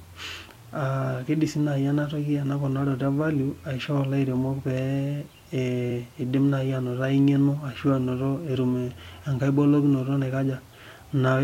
peidim nai ainoto engeno ashu etum enkae boloto naiko aja naidim